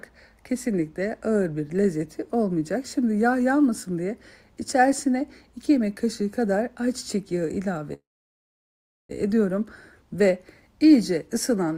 Kesinlikle ağır bir lezzeti olmayacak. Şimdi yağ yanmasın diye içerisine 2 yemek kaşığı kadar ayçiçek yağı ilave ediyorum ve iyice ısınan